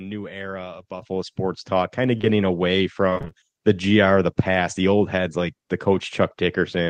new era of buffalo sports talk kind of getting away from the GR of the past, the old heads like the coach Chuck Dickerson